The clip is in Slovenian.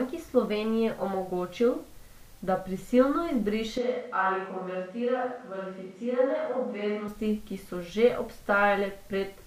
Banki Slovenije omogočil, da prisilno izbriše ali konvertira kvalificirane obveznosti, ki so že obstajale pred